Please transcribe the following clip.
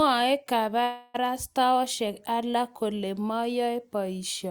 mwoe kabarastosiek alak kole mayoe boisio